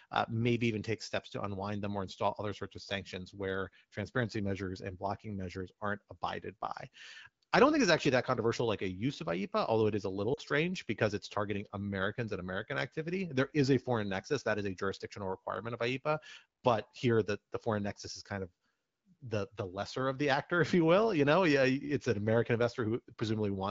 uh, maybe even take steps to unwind them or install other sorts of sanctions where transparency measures and blocking measures aren't abided by I don't think it's actually that controversial, like a use of IEEPA, although it is a little strange because it's targeting Americans and American activity. There is a foreign nexus that is a jurisdictional requirement of IEEPA, but here the, the foreign nexus is kind of the the lesser of the actor, if you will. You know, yeah, it's an American investor who presumably wants